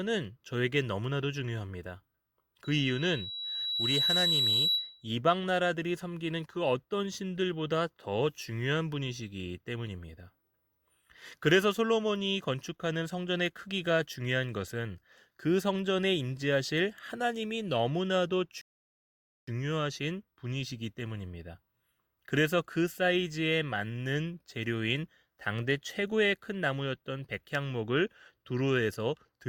성전은 저에겐 너무나도 중요합니다. 그 이유는 우리 하나님이 이방 나라들이 섬기는 그 어떤 신들보다 더 중요한 분이시기 때문입니다. 그래서 솔로몬이 건축하는 성전의 크기가 중요한 것은 그 성전에 임재하실 하나님이 너무나도 중요하신 분이시기 때문입니다. 그래서 그 사이즈에 맞는 재료인 당대 최고의 큰 나무였던 백향목을 두루에서